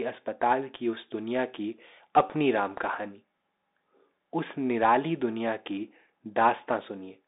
अस्पताल की उस दुनिया की अपनी राम कहानी उस निराली दुनिया की दास्तां सुनिए